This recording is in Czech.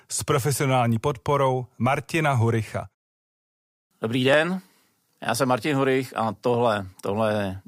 s profesionální podporou Martina Huricha. Dobrý den, já jsem Martin Hurich a tohle, tohle je